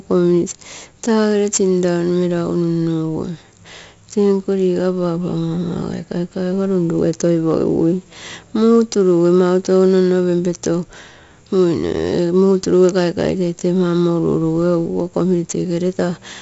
community. Taa gere sindaun meragu nunnungui tee nko liga papa, mama gai kaikai ogo runruge toi pgigui muuturuge. Mau touno nno penpetonguine, ee mau turuge kaikai tetemanmo uru-urugui, egu pko community gere taa